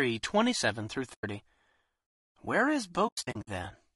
3:27 through 30. Where is boasting then?